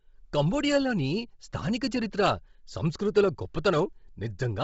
కంబోడియాలోని స్థానిక చరిత్ర, సంస్కృతుల గొప్పతనం నిజంగా